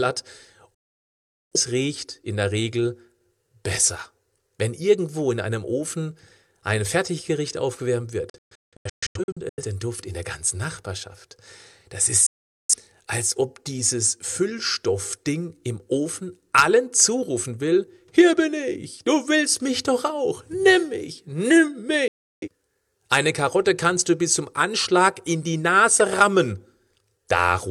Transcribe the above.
platt. riecht in der Regel besser. Wenn irgendwo in einem Ofen ein Fertiggericht aufgewärmt wird, verströmt es den Duft in der ganzen Nachbarschaft. Das ist als ob dieses Füllstoffding im Ofen allen zurufen will, hier bin ich, du willst mich doch auch, nimm mich, nimm mich. Eine Karotte kannst du bis zum Anschlag in die Nase rammen. Da